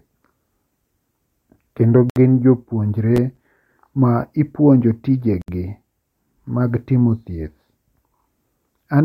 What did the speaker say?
kendo gin jopuonjre ma ipuonjo tijegi mag timo thieth,